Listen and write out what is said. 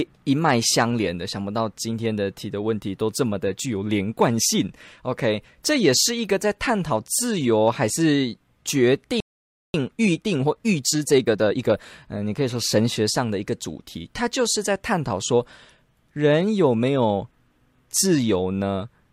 一脉相连的。想不到今天的提的问题都这么的具有连贯性。OK，这也是一个在探讨自由还是决定、预定或预知这个的一个，嗯，你可以说神学上的一个主题。他就是在探讨说，人有没有？自由呢？